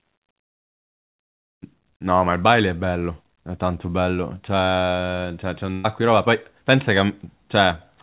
No, ma il baile è bello, è tanto bello, cioè, cioè, c'è un sacco di roba, poi pensa che, a m- cioè, a